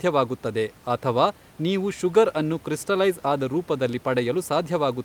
ಸಾಧ್ಯವಾಗುತ್ತದೆ ಅಥವಾ ನೀವು ಶುಗರ್ ಅನ್ನು ಕ್ರಿಸ್ಟಲೈಜ್ ಆದ ರೂಪದಲ್ಲಿ ಪಡೆಯಲು ಸಾಧ್ಯವಾಗುತ್ತದೆ